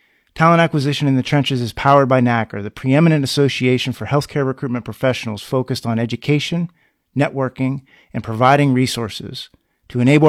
Talent acquisition in the trenches is powered by NAHCR, the preeminent association for healthcare recruitment professionals focused on education, networking, and providing resources to enable